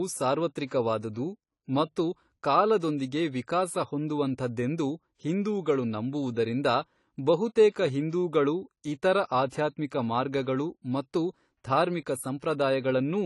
ಸಾರ್ವತ್ರಿಕವಾದುದು ಮತ್ತು ಕಾಲದೊಂದಿಗೆ ವಿಕಾಸ ಹೊಂದುವಂಥದ್ದೆಂದು ಹಿಂದೂಗಳು ನಂಬುವುದರಿಂದ, ಬಹುತೇಕ ಹಿಂದೂಗಳು ಇತರ ಆಧ್ಯಾತ್ಮಿಕ ಮಾರ್ಗಗಳು ಮತ್ತು ಧಾರ್ಮಿಕ ಸಂಪ್ರದಾಯಗಳನ್ನೂ